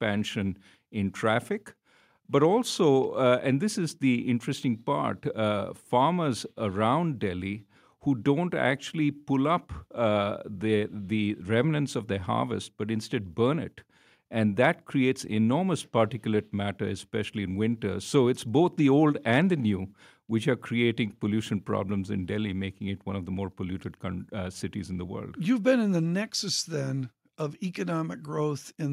expansion in traffic, but also, uh, and this is the interesting part, uh, farmers around Delhi who don't actually pull up uh, the the remnants of their harvest, but instead burn it and that creates enormous particulate matter, especially in winter. So it's both the old and the new which are creating pollution problems in Delhi, making it one of the more polluted con- uh, cities in the world. You've been in the nexus then of economic growth and